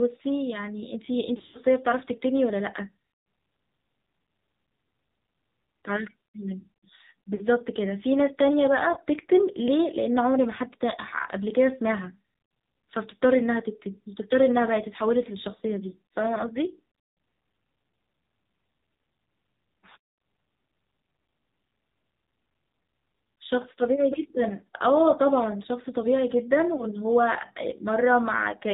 بصي يعني انتي انتي شخصية بتعرفي تكتمي ولا لأ تعرفي تكتمي. بالظبط كده في ناس تانية بقى بتكتم ليه لأن عمري ما حد تا- قبل كده سمعها فبتضطر إنها تكتم بتضطر إنها بقى تتحولت للشخصية دي فاهمة قصدي؟ شخص طبيعي جدا اه طبعا شخص طبيعي جدا وان هو مره مع كان